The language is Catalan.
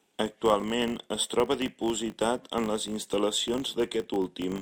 Actualment es troba dipositat en les instal·lacions d'aquest últim.